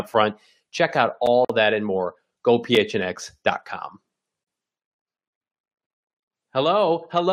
up front. Check out all that and more. Go PHNX.com. Hello,